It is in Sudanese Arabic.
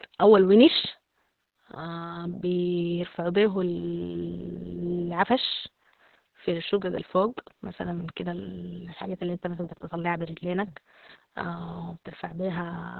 او الوينيش بيرفعو بيهو العفش في الشقق الفوق مثلا كده الحاجات اللي انت ما بتقدر تطلعا بي رجلينك بترفع بيها